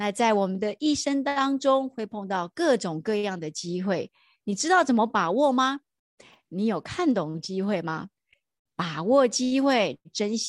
那在我们的一生当中，会碰到各种各样的机会，你知道怎么把握吗？你有看懂机会吗？把握机会，珍